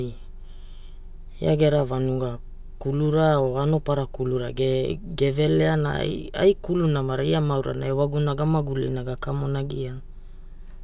ia gera vanuga kulura o anopara kulura ge veleana, Ai kulu namara ia ma aurana ewaguna ga magulina ga kamonagiana.